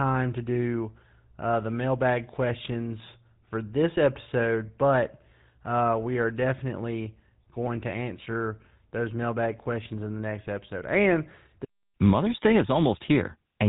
time to do uh, the mailbag questions for this episode, but uh, we are definitely going to answer those mailbag questions in the next episode. And the- Mother's Day is almost here, and